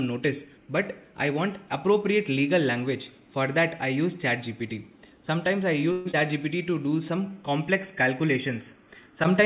notice, but I want appropriate legal language. For that, I use ChatGPT. Sometimes I use ChatGPT to do some complex calculations. Sometimes